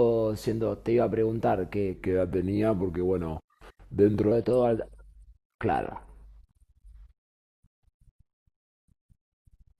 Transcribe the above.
todo, siendo, te iba a preguntar qué, qué edad tenía, porque bueno, dentro de todo, al- claro,